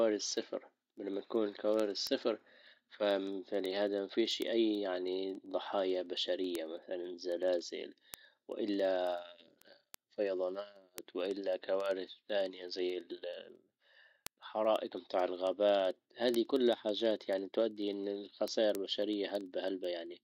صفر ولما تكون الكوارث صفر فمـ- فلهذا ما فيش اي يعني ضحايا بشرية. مثلا زلازل والا فيضانات والا كوارث ثانية زي حرائق متاع الغابات. هادي كلها حاجات يعني تؤدي ان الخساير البشرية هلبه هلبة يعني